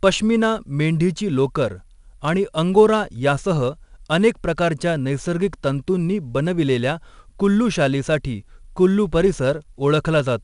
पश्मिना, मेंढीची लोकर आणि अंगोरा यासह अनेक प्रकारच्या नैसर्गिक तंतूंनी बनविलेल्या कुल्लू शालीसाठी कुल्लू परिसर ओळखला